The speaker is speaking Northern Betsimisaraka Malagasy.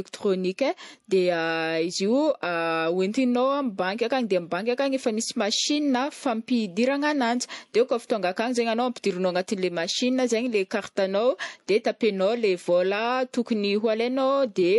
elektronika e, de izy io hoentinao amy banky ankany, de amy banky ankany efa misy machine fampidiragna ananjy, de kaofa tonga ankany zegny anao ampidirinao agnatin'le machine zegny le cartenao de tapenao le vola tokony ho alaignao de